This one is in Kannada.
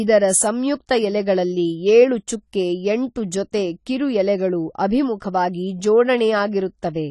ಇದರ ಸಂಯುಕ್ತ ಎಲೆಗಳಲ್ಲಿ ಏಳು ಚುಕ್ಕೆ ಎಂಟು ಜೊತೆ ಕಿರು ಎಲೆಗಳು ಅಭಿಮುಖವಾಗಿ ಜೋಡಣೆ ಆಗಿರುತ್ತವೆ